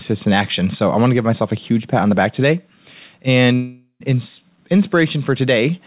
consistent action. So I want to give myself a huge pat on the back today. And in inspiration for today